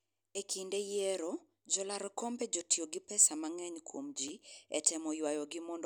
E kinde yiero, jolar kombe jatiyo gi pesa mang'eny kwom ji etemo ywayogi mondo